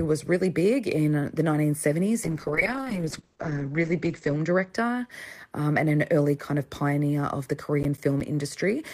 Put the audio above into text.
was really big in the 1970s in Korea. He was a really big film director um, and an early kind of pioneer of the Korean film industry.